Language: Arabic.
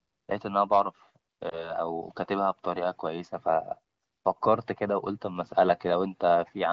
لقيت ان انا بعرف او كاتبها بطريقة كويسة فكرت كده وقلت اما اسالك لو انت في